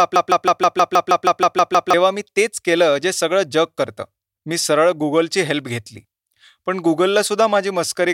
तेव्हा मी तेच केलं जे सगळं जग करतं मी सरळ गुगलची हेल्प घेतली पण गुगलला सुद्धा माझी मस्करी